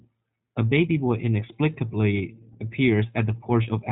A baby boy inexplicably appears at the porch of